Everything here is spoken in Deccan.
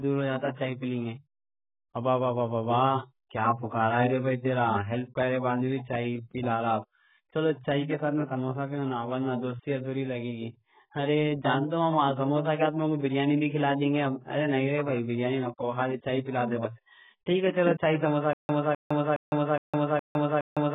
دور ہو جاتا، چائے پی لیں گے؟ بابا بابا بابا بابا! کیا پکارا رے؟ رے بھائی، تیرا ہیلپ کر رہے، بندی بھی چائے پلا رہا۔ چلو چائے کے ساتھ سموسا بھی ہونا، ورنہ دوستی ادھوری لگے گی۔ ارے جان تو ماما، سموسا کے آتے مگو بریانی بھی کھلا دیں گے۔ نئیں رے بھائی، بریانی نہ کو، ہاں دے چائے پلا دے بس۔ ٹھیک ہے، چلو چائے سموسا